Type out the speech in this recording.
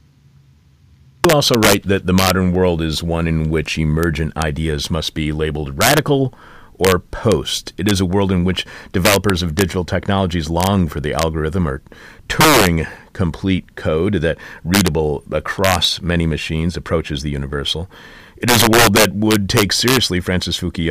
You also write that the modern world is one in which emergent ideas must be labeled radical or post. It is a world in which developers of digital technologies long for the algorithm or Turing complete code that readable across many machines approaches the universal. It is a world that would take seriously Francis